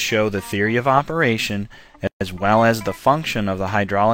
show the theory of operation as well as the function of the hydraulic